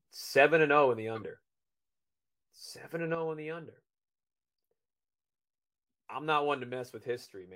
seven and zero oh in the under. Seven and zero oh in the under. I'm not one to mess with history,